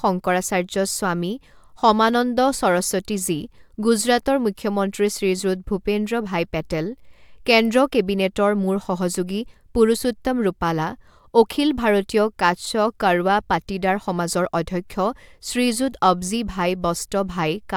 শংকৰাচাৰ্য স্বামী সমানন্দ সৰস্বতী জী, গুজৰাটৰ মুখ্যমন্ত্ৰী শ্ৰীযুত ভূপেন্দ্ৰ ভাই পেটেল, কেন্দ্ৰ কেবিনেটৰ মোৰ সহযোগী পুৰুষোত্তম ৰূপালা, অখিল ভাৰতীয় কাচ্ছ কড়ৱা পাটিদাৰ সমাজৰ অধ্যক্ষ শ্ৰীযুত অৱজী ভাই বস্ত ভাই